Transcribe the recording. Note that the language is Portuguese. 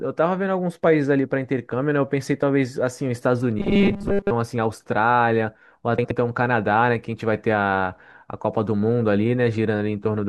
eu tava vendo alguns países ali para intercâmbio, né? Eu pensei talvez assim, os Estados Unidos ou então assim, Austrália, ou até então o Canadá, né? Que a gente vai ter a, a Copa do Mundo ali, né? Girando ali em torno